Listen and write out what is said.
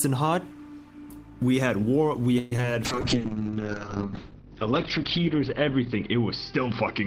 hot. We had war. We had fucking um, electric heaters. Everything. It was still fucking